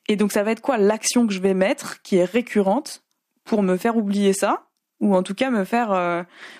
Et donc, ça va être quoi l'action que je vais mettre qui est récurrente pour me faire oublier ça, ou en tout cas me faire euh,